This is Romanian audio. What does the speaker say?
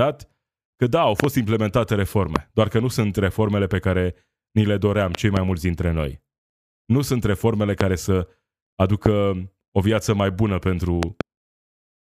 dat că da, au fost implementate reforme, doar că nu sunt reformele pe care ni le doream cei mai mulți dintre noi. Nu sunt reformele care să aducă o viață mai bună pentru